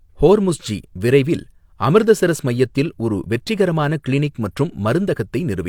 ஹோர்முஸ்ஜி விரைவில் அமிர்தசரஸ் மையத்தில் ஒரு வெற்றிகரமான கிளினிக் மற்றும் மருந்தகத்தை